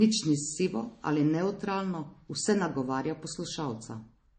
Nič ni sivo ali nevtralno, vse nagovarja poslušalca.